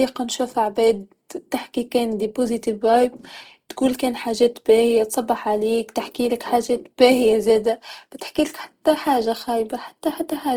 نفيق نشوف عباد يحكو في أشياء إيجابيه تقول حاجات باهيا، تصبح عليك تحكيلك حاجات باهيا زادا، متحكيلك حتى حاجه خايبا حتى حاجه